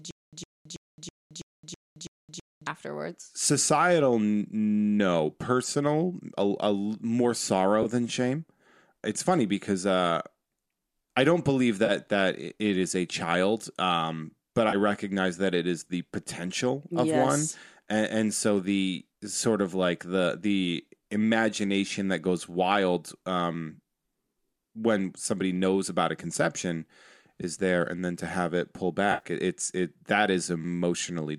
afterwards? Societal, n- no. Personal, a, a, more sorrow than shame. It's funny because uh, I don't believe that that it is a child, um, but I recognize that it is the potential of yes. one, and, and so the sort of like the the imagination that goes wild um, when somebody knows about a conception is there and then to have it pull back it, it's it that is emotionally